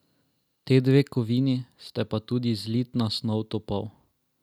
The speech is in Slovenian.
Te dve kovini ste pa tudi zlitna snov topov.